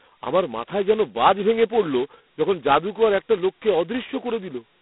আমার মাথায় যেন বাজ ভেঙে পড়ল যখন যাদুকর একটা লোককে অদৃশ্য করে দিলো!